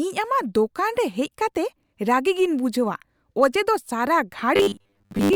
ᱤᱧ ᱟᱢᱟᱜ ᱫᱳᱠᱟᱱ ᱨᱮ ᱦᱮᱡ ᱠᱟᱛᱮ ᱨᱟᱹᱜᱤ ᱜᱮᱧ ᱵᱩᱡᱷᱟᱹᱣᱟ ᱚᱡᱮ ᱫᱚ ᱥᱟᱨᱟ ᱜᱷᱟᱹᱲᱤ